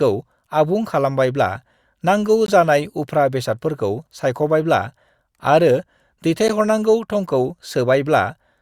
आबुं खालामबायब्ला, नांगौ जानाय उफ्रा बेसादफोरखौ सायख'बायब्ला, आरो दैथायहरनांगौ थंखौ सोबायब्ला,